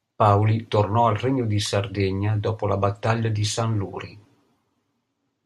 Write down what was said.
Pauli tornò al regno di Sardegna dopo la battaglia di Sanluri.